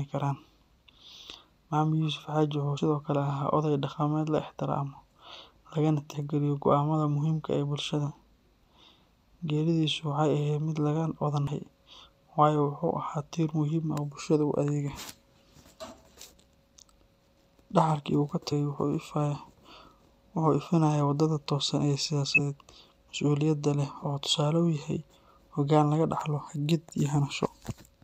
karaan. Maxamed Yuusuf Xaaji wuxuu sidoo kale ahaa oday dhaqameed la ixtiraamo, lagana tixgeliyo go’aamada muhiimka ah ee bulshada. Geeridiisu waxay ahayd mid laga wada naxay, waayo wuxuu ahaa tiir muhiim ah oo bulshada u adeega. Dhaxalkii uu ka tagay wuxuu ifinayaa waddada toosan ee siyaasadda mas'uuliyadda leh. Wuxuu tusaale u yahay hoggaan laga dhaxlo hagid iyo hanasho.